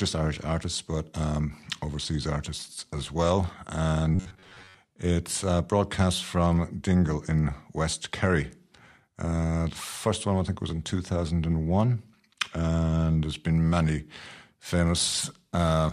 just Irish artists, but um, overseas artists as well. And it's uh, broadcast from Dingle in West Kerry. Uh, the first one I think was in 2001, and there's been many famous. Uh,